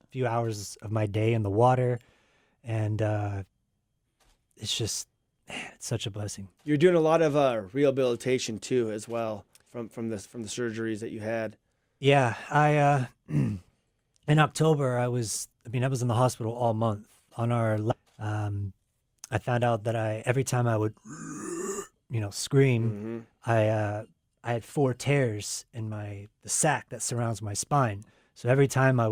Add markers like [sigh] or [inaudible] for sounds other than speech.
few hours of my day in the water and uh, it's just man, it's such a blessing. You're doing a lot of uh, rehabilitation too, as well from from the from the surgeries that you had. Yeah, I uh, [clears throat] in October I was I mean I was in the hospital all month. On our last um, I found out that I every time I would [sniffs] you know scream, mm-hmm. I uh, I had four tears in my the sac that surrounds my spine. So every time I